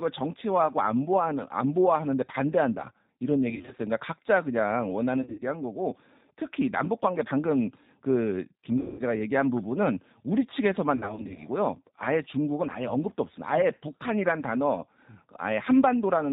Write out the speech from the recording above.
정치화하고 안보하는, 안보화하는데 반대한다. 이런 얘기를 했어요. 그러니까 각자 그냥 원하는 얘기한 거고 특히 남북 관계 방금 그 김광희 기자가 얘기한 부분은 우리 측에서만 나온 얘기고요. 아예 중국은 아예 언급도 없습니다. 아예 북한이란 단어, 아예 한반도라는